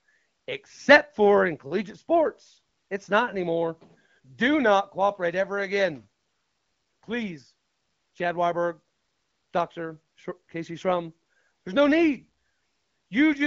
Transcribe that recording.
except for in collegiate sports. It's not anymore. Do not cooperate ever again please, Chad Weiberg, Dr. Kayse Shrum. there's no need. You just